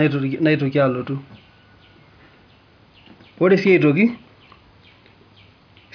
naitoki naitoki alotu .Ore sii aitoki